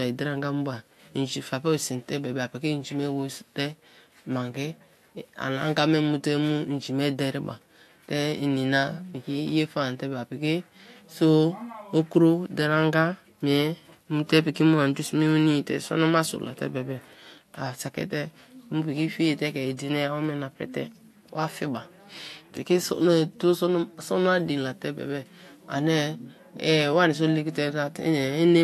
a ye deri-anga mu ba, inji fe-a-pu i sin te be be a piki inji woriso te mangi ani anga me mu te mu inji me deri ba te ini na ye faan te be a piki so okro deri anga mie mu te piki mu anju sme nwenii te sono ma bo la te be be a saki te mu fie ye te ke idi na iwome na prite wa fie ba piki sono a din la te bebe ani eehn wani so le kri te that ene